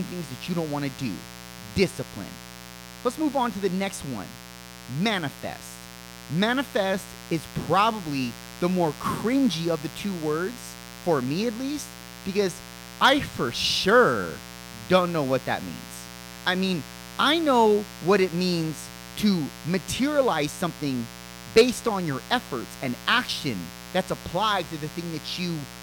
things that you don't want to do. Discipline. Let's move on to the next one manifest. Manifest is probably the more cringy of the two words, for me at least, because I for sure don't know what that means. I mean, I know what it means to materialize something based on your efforts and action that's applied to the thing that you